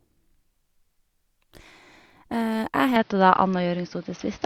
Jeg heter da Anna Jørgensdotter Svisdal.